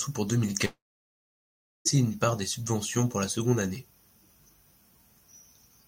sou pour deux mille baisser une part des subventions pour la seconde année.